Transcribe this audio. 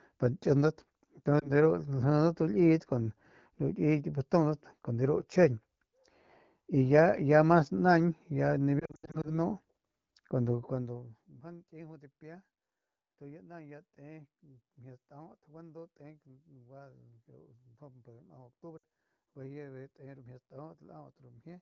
nkindat ntuns de ru ljijidat ru liyet batudat kun de ru chjijiñ y ya mas naañ ya nibiu mismo ganu kuando mjang jut nki jut dipia tu naañ ya te mjie staut gueno ndu te gua santjump nmau octubre bijiy te ru mjie staut laut ru mjie